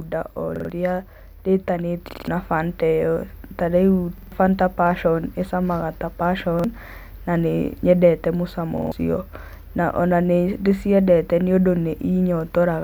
o rĩrĩa rĩtanĩtio na Fanta ĩyo. Tarĩu ta Fanta passion ĩcamaga ta passion, na nĩ nyendete mũcamo ũcio. Na ona nĩ ndĩciendete nĩ ũndũ nĩ ĩnyotoraga